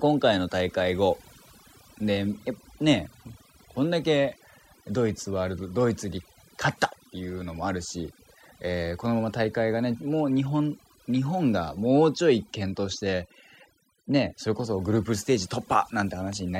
今回の大会後、で、ね、こんだけドイツワールド、ドイツに勝ったっていうのもあるし、えー、このまま大会がね、もう日本、日本がもうちょい検討して、ね、それこそグループステージ突破なんて話にな